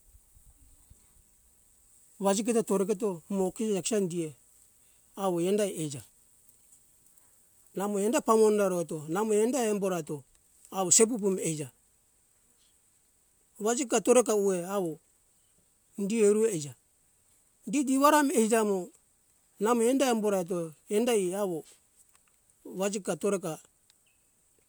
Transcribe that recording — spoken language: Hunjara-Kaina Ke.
wajiketo tore keto umo kiyeya chan die awo enda eija namo enda pamonarato namo enda emborato awo sebubume eija waji katorako uwe awo ingi uruwe eija digi warami eija mo name enda embora eto endai awo waji katoroka